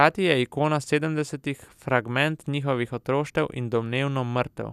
Hkrati je ikona sedemdesetih, fragment njihovih otroštev, in domnevno mrtev.